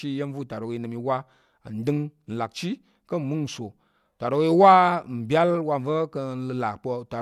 iya̱m va̱ utarok inəm i wa á, ndəng nlakchi ká̱ mung nso, utarok i wa mbyal wa nva̱ ka̱ n ləlà pa̱ otarok